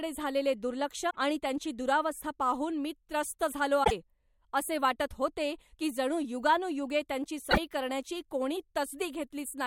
झालेले दुर्लक्ष आणि त्यांची दुरावस्था पाहून मी त्रस्त झालो आहे. असे वाटत होते की जणू युगानुयुगे त्यांची सफाई करण्याची कोणी तसदी घेतलीच